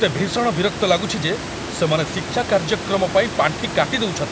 ଭୀଷଣ ବିରକ୍ତ ଲାଗୁଛି ଯେ ସେମାନେ ଶିକ୍ଷା କାର୍ଯ୍ୟକ୍ରମ ପାଇଁ ପାଣ୍ଠି କାଟି ଦେଉଛନ୍ତି।